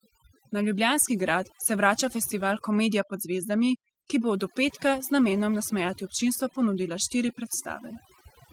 Na Ljubljanski grad se vrača festival Komedija pod zvezdami, ki bo do petka z namenom nasmejati občinstvo ponudila štiri predstave.